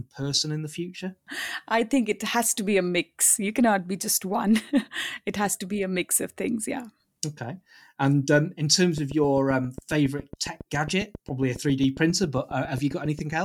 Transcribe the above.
person in the future? I think it has to be a mix. You cannot be just one. it has to be a mix of things. Yeah. Okay. And um, in terms of your um, favorite tech gadget, probably a 3D printer, but uh, have you got anything